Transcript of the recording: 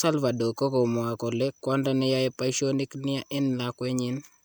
Salvador ko kamwa kole kwanda neyae paishonik nia en lagwenyin